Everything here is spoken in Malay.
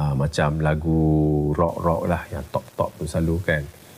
Uh, macam lagu rock-rock lah yang top-top tu selalu kan.